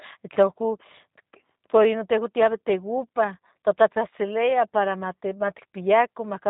Tlauhcu pero ino tehua tiabeh teopah totlatzahtziliah para mati maticpiaca mahcamo